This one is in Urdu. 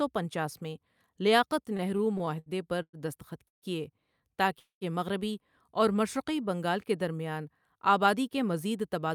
سو پنچاس میں لیاقت نہرو معاہدے پر دستخط کیے تاکہ مغربی اور مشرقی بنگال کے درمیان آبادی کے مزید تبادلے